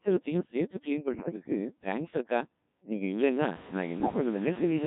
பாத்திரத்தையும் சேர்த்து கிளீன் பண்ணுனதுக்கு தேங்க்ஸ், அக்கா. நீங்க இல்லைனா நான் என்ன பண்ணுவேன்னே தெரியல.